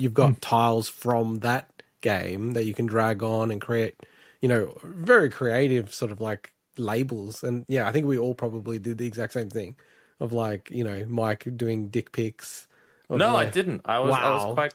you've got mm. tiles from that game that you can drag on and create, you know, very creative sort of like labels. And yeah, I think we all probably did the exact same thing of like, you know, Mike doing dick pics Oh, no, I didn't. I was, wow. I was quite